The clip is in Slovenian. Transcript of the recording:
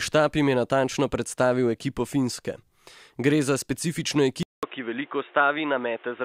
štab jim je natančno predstavil ekipo Finske: "Gre za specifično ekipo, ki veliko stavi na mete